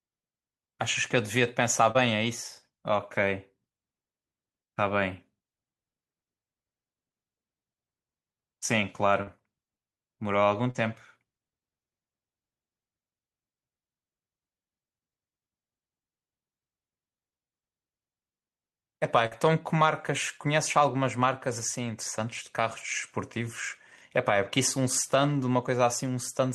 Achas que eu devia de pensar bem, é isso? Ok, está bem. Sim, claro. Demorou algum tempo. Epá, então que marcas, conheces algumas marcas assim interessantes de carros desportivos? Epá, é porque isso um stand, uma coisa assim, um stand